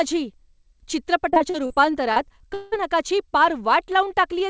माझी? चित्रपटाच्या रूपांतरात कथानकाची पार वाट लावून टाकलीये